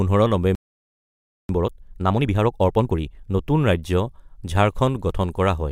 ১৫ নৱেম্বৰত নামনি বিহাৰক অৰ্পণ কৰি নতুন ৰাজ্য ঝাৰখণ্ড গঠন কৰা হয়।